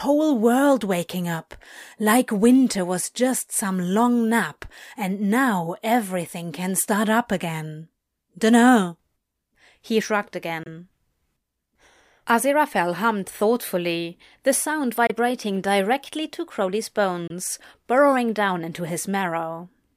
whole world waking up, like winter was just some long nap, and now everything can start up again. Dunno. He shrugged again. Aziraphale hummed thoughtfully, the sound vibrating directly to Crowley's bones, burrowing down into his marrow.